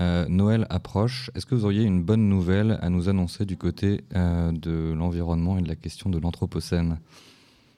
Euh, Noël approche. Est-ce que vous auriez une bonne nouvelle à nous annoncer du côté euh, de l'environnement et de la question de l'Anthropocène